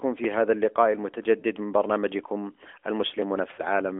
في هذا اللقاء المتجدد من برنامجكم المسلمون في العالم